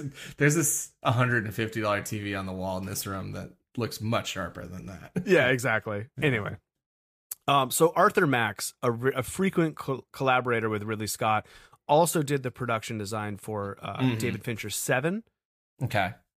there's this $150 TV on the wall in this room that looks much sharper than that. yeah, exactly. Anyway. Um, so Arthur Max, a, re- a frequent co- collaborator with Ridley Scott, also did the production design for uh, mm-hmm. David Fincher's Seven. Okay.